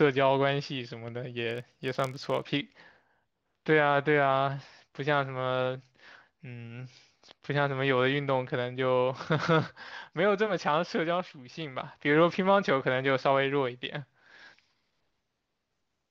社交关系什么的，也也算不错。平，对啊对啊，不像什么，嗯，不像什么有的运动可能就 没有这么强的社交属性吧。比如说乒乓球可能就稍微弱一点。